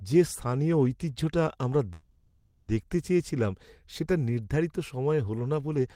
যে স্থানীয় ঐতিহ্যটা আমরা দেখতে চেয়েছিলাম সেটা নির্ধারিত সময়ে হল না বলে